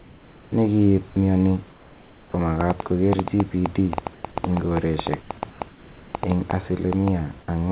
nekiip mioni ko makat koker GPD ing koreshek ing asilimia